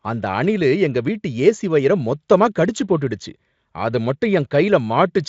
அந்த அணிலு எங்க வீட்டு ஏசி வயரை மொத்தமா கடிச்சு போட்டுடுச்சு, அது மட்டும் என் கையில மாட்டுச்சுன்னா